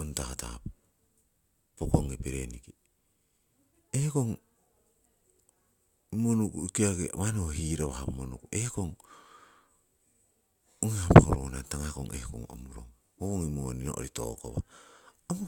ngong tata pokongi pereniki, manni yaki hirawa mimonuku ong hiya donat tangaton ehkon ohmuron kugi moni no'ri tokowah, omuku